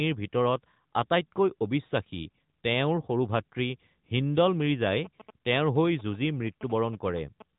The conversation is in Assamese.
ভিতৰত আটাইতকৈ অবিশ্বাসী তেওঁৰ সৰু ভাতৃ হিন্দল মিৰ্জাই তেওঁৰ হৈ যুঁজি মৃত্যু বৰণ কৰে।